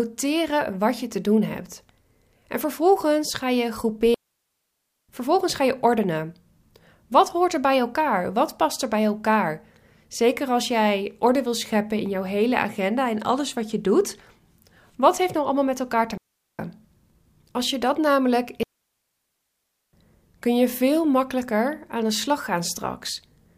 Noteren wat je te doen hebt. En vervolgens ga je groeperen. Vervolgens ga je ordenen. Wat hoort er bij elkaar? Wat past er bij elkaar? Zeker als jij orde wil scheppen in jouw hele agenda en alles wat je doet. Wat heeft nou allemaal met elkaar te Als je dat namelijk kun je veel makkelijker aan de slag gaan straks.